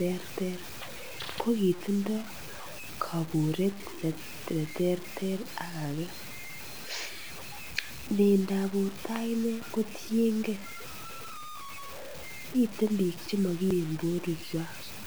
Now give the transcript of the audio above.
terter ko kitindoi kaburet ne ter ter ak age. Miendo ap borto akine kotienkei . Miten pik che makimen porwekchwak.